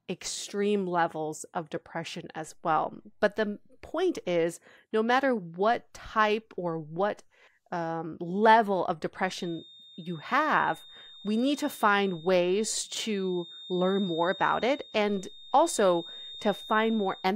extreme levels of depression as well. But the point is no matter what type or what um, level of depression you have, we need to find ways to learn more about it and also to find more